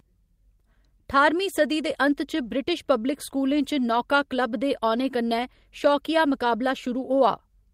ठाह्‌रमीं सदी दे अंत च ब्रिटिश पब्लिक स्कूलें च नौका क्लब दे औने कन्नै शौकिया मकाबला शुरू होआ।